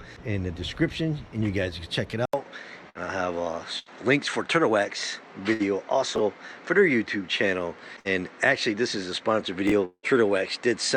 in the description and you guys can check it out and I'll have uh, links for Turtle Wax video also for their YouTube channel. And actually, this is a sponsored video. Turtle Wax did send this